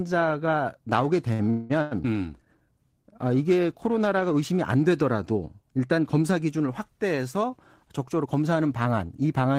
환자가 나오게 되면 음. 아, 이게 코로나라가 의심이 안 되더라도 일단 검사 기준을 확대해서 적절히 검사하는 방안 이 방안에